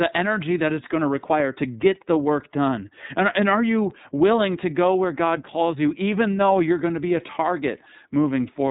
the energy that it's going to require to get the work done? And, and are you willing to go where God calls you, even though you're going to be a target moving